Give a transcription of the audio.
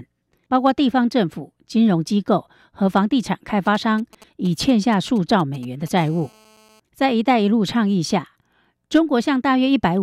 包括地方政府、金融机构和房地产开发商，已欠下数兆美元的债务。在“一带一路”倡议下，中国向大约一百